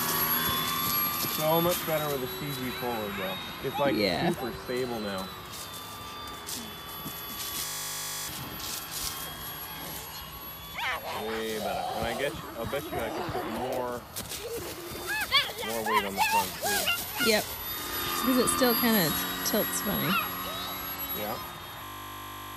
So much better with a CG polar though. It's like yeah. super stable now. Way better. Can I get you? I'll bet you I can put more more weight on the front too. Yep. Because it still kind of tilts funny. Yeah.